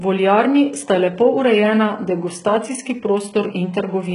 V oljarni sta lepo urejena degustacijski prostor in trgovina.